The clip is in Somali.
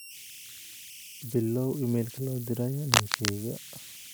billow iimaylka loo dirayo ninkeyga